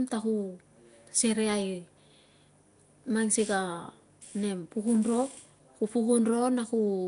ta ku sereai man sika nem pukunro ku pukun ro na ku